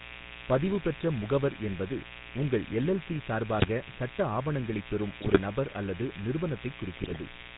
பதிவுபெற்ற முகவர் என்பது உங்கள் எல்எல்சி சார்பாக சட்ட ஆவணங்களைப் பெறும் ஒரு நபர் அல்லது நிறுவனத்தைக் குறிக்கிறது.